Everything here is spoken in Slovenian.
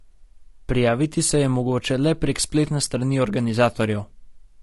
Prijaviti se je mogoče le prek spletne strani organizatorjev.